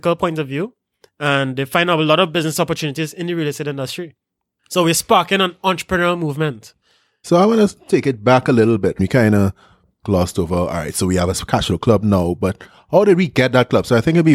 point of view, and they find out a lot of business opportunities in the real estate industry. So we're sparking an entrepreneurial movement. So I want to take it back a little bit. We kind of glossed over. All right, so we have a Cashflow Club now, but how did we get that club? So I think it'd be